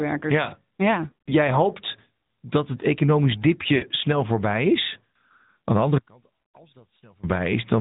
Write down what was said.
medewerkers. Ja. ja. Jij hoopt dat het economisch dipje snel voorbij is. Aan de andere kant, als dat snel voorbij is, dan